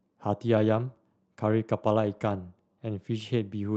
Hati ayam Kari kepala Ikan and fish head Bee